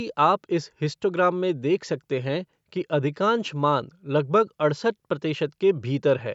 आप इस हिस्टोग्राम में देख सकते हैं कि अधिकांश मान लगभग अड़सठ प्रतिशत के भीतर है।